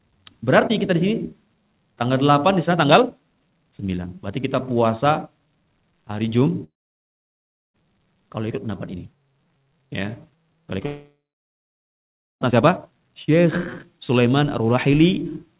Berarti kita di sini tanggal 8 di sana tanggal 9. Berarti kita puasa hari Jum Kalau ikut pendapat ini. Ya. Kalau ikut mengatakan siapa? Syekh Sulaiman Ar-Rahili